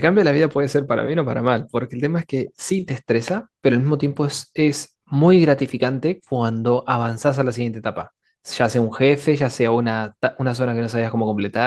cambia la vida puede ser para bien o para mal, porque el tema es que sí te estresa, pero al mismo tiempo es, es muy gratificante cuando avanzás a la siguiente etapa. Ya sea un jefe, ya sea una, ta- una zona que no sabías cómo completar.